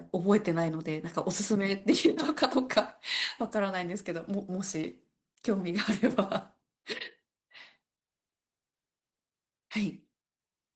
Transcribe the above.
覚えてないので、なんかおすすめできるのかどうか わからないんですけど、も、もし興味があれば。はい。